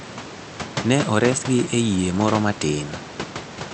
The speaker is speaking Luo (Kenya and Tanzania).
Ne oresgi e yie moro matin.